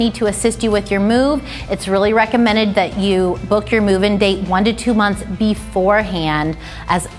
to assist you with your move, it's really recommended that you book your move-in date one to two months beforehand, as